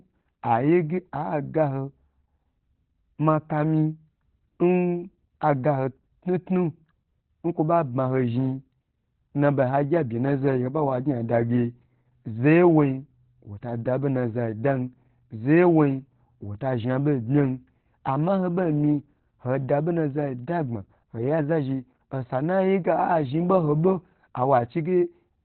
ayege agaho makami agaho tnutnun kwo ɓa bmaho zhni nna bai hagyi abye nnazai hobawo agnyi ai dage gye zeye nwoin wota daɓo nna zai dam, zeye nwom wota zhni aɓo n bmyam amma nho ɓei myi hodaɓo nnazi dagbma hoyeaza zhi osanaye ge azhni ɓo ho ɓo hawo achige